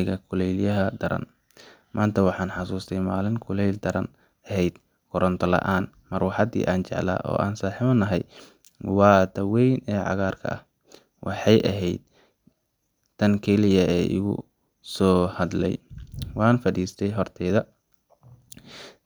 kulaylaha daran Maanta waxaan xasuustay maalin kulayl daran ahayd, koronto la’aan. marwaxaddii aan jeclaa oo aan saaxiibbo nahay waa taa weyn ee cagaarka ah waxay ahayd tan keliya ee igu soo hadhay. Waan fadhiistay hortayda,